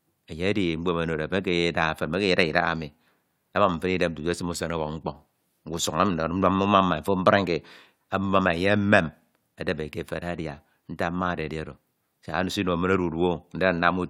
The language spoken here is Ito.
enye odi mkpo emi onode fin. enya edi mkpo emi onode Fin ekeme ndida idahaemi amum fin idem tutu esin usen ubok mkpọñ. nda ndo Nmamum e afo afubrank e amum e enye emem edebi e ke efere adia. ntak mmade e edi oro siak esino. inñ odudo o. Ndida nnam